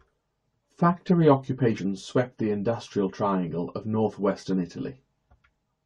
Factory occupations swept the "industrial triangle" of north-western Italy.